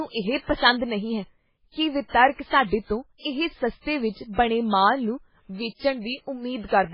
ਇਹ ਪਸੰਦ ਨਹੀਂ ਹੈ ਕੀ ਵਿਤਰਕ ਸਾਡੇ ਤੋਂ ਇਹ ਸਸਤੇ ਵਿੱਚ ਬਣੇ ਮਾਲ ਨੂੰ ਵੇਚਣ ਦੀ ਉਮੀਦ ਕਰਦੇ